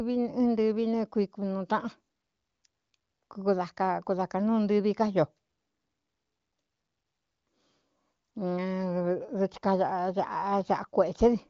ɨn ntɨvi ne kui knu taꞌan kku da akuda ka núu ntɨvi káiño dɨɨtsikaaꞌaꞌa aꞌa kuēꞌētsé dɨ